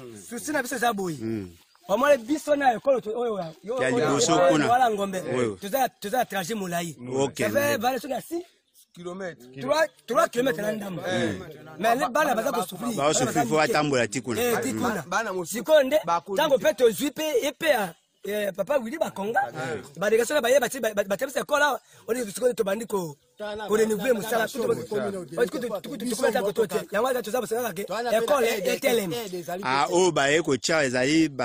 susi na biso eza boye omona mm. biso na ekolo ya liboso kuna toza na trajet molai afe bale soki asi kilomètre 3 kilomètre na ndambo me hmm. le bana baza kosufrire fo atambola tikunasikoyo eh, nde ntango mpe tozwi mpe ye mpe ya eh, papa wili bakonga eh. badegation na baye batebisa ekolo awa oni sikoyo tobandi ko korenouveler mosala yango aza toza bosenga kake ekole etelemi oyo baye kotya ezali